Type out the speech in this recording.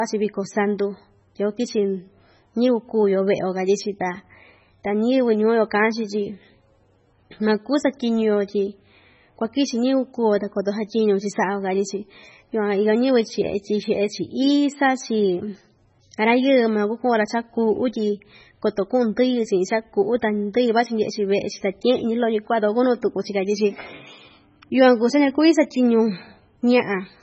viko santu tyi kuakichi ñiyɨvɨ kuu‑yo veꞌe‑yo katyi‑chi ta ta ñiyɨvɨ nuu‑yo kaꞌan‑chi tyi makuu satyiñu‑yo tyi kuaki‑chi ñiyɨvɨ kuu‑yo ta koto satyiñu‑chi saꞌao katyi‑chi tyixeꞌe‑chi isa‑chi ra‑yɨɨ maku kuꞌun‑ra chaꞌa kuꞌu tyi koto kuꞌun ndɨyɨ chiꞌin chaꞌa kuꞌu ta ndɨyɨ vachi ndyeꞌe‑chi veꞌe‑chi tatyeꞌe‑ñi loꞌo‑ñi kuaꞌa ta kuakunuꞌu tuku‑chi katyi‑chi yukuan kuu cha ñakuvi satyiñu ñaꞌa.